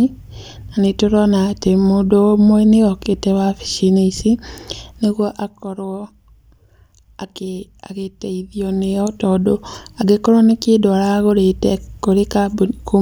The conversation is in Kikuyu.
na nĩtũrona mũndũ ũmwe nĩokĩte wabici-inĩ ici nĩguo akorwo agĩteithio, tondũ angĩkorwo nĩ kĩndũ aragũrĩte kuma